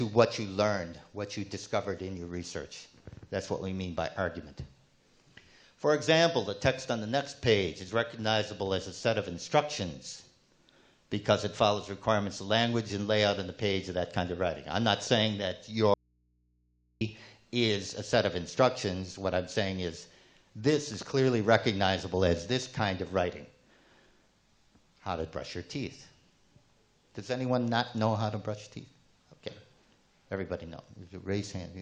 what you learned, what you discovered in your research. That's what we mean by argument. For example, the text on the next page is recognizable as a set of instructions because it follows requirements of language and layout in the page of that kind of writing. I'm not saying that your is a set of instructions. What I'm saying is this is clearly recognizable as this kind of writing. How to brush your teeth. Does anyone not know how to brush teeth? Okay. Everybody knows. Raise hand, you